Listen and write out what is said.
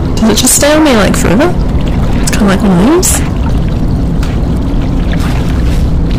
Does it just stay on me like forever? It's kind of like one of these.